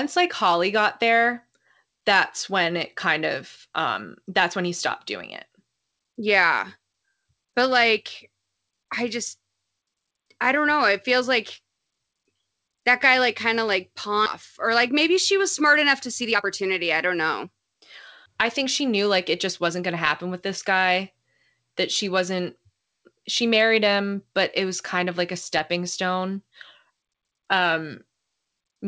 like Holly got there, that's when it kind of, um, that's when he stopped doing it. Yeah. But like, I just, I don't know. It feels like that guy like kind of like pawned off or like maybe she was smart enough to see the opportunity. I don't know. I think she knew like it just wasn't going to happen with this guy that she wasn't she married him, but it was kind of like a stepping stone um